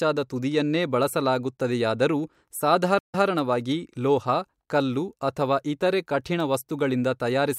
ತುದಿಯನ್ನೇ ಬಳಸಲಾಗುತ್ತದೆಯಾದರೂ, ಸಾಧಾರಣವಾಗಿ ಲೋಹ, ಕಲ್ಲು ಅಥವಾ ಇತರೆ ಕಠಿಣ ವಸ್ತುಗಳಿಂದ ತಯಾರಿಸಲಾದ